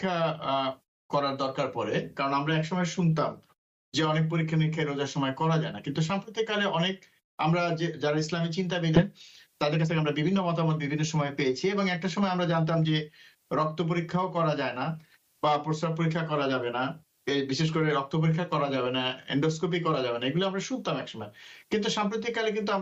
করার দরকার পড়ে কারণ আমরা একসময় শুনতাম যে অনেক পরীক্ষা নিরীক্ষা রোজার সময় করা যায় না কিন্তু সাম্প্রতিককালে অনেক আমরা যে যারা ইসলামী চিন্তাবিদ তাদের কাছ থেকে আমরা বিভিন্ন মতামত বিভিন্ন সময় পেয়েছি এবং একটা সময় আমরা জানতাম যে রক্ত পরীক্ষাও করা যায় না বা প্রস্রাব পরীক্ষা করা যাবে না বিশেষ করে রক্ত পরীক্ষা করা যাবে না এন্ডোস্কোপি করা যাবে না এগুলো আমরা শুনতাম একসময় কিন্তু সাম্প্রতিককালে কিন্তু